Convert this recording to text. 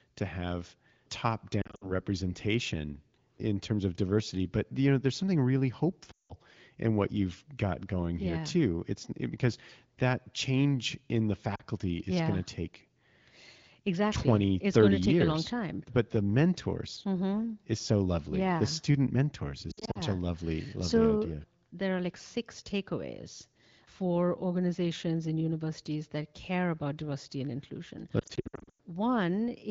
to have top down representation in terms of diversity but you know there's something really hopeful in what you've got going yeah. here too it's it, because that change in the faculty is yeah. going to take exactly 20 it's 30 going to take years. a long time but the mentors mm-hmm. is so lovely yeah. the student mentors is such a lovely lovely so idea there are like six takeaways for organizations and universities that care about diversity and inclusion. Let's hear them. One